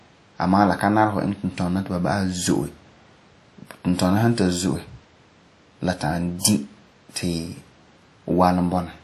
iŋɛ